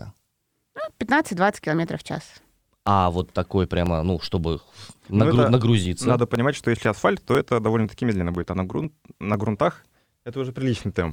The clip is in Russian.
15-20 ну, километров в час. А вот такой прямо, ну, чтобы ну, нагру... это, нагрузиться. Надо понимать, что если асфальт, то это довольно-таки медленно будет. А на, грунт, на грунтах это уже приличный темп,